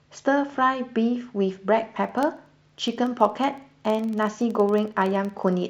Stir Fry Beef with Black Pepper Chicken Pocket and Nasi Goreng Ayam Kunyit